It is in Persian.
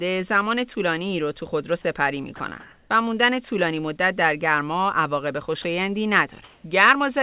زمان طولانی رو تو خودرو سپری میکنن و موندن طولانی مدت در گرما عواقب خوشایندی نداره. گرما